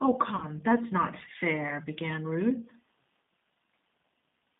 "Oh, come; that's not fair," began Ruth.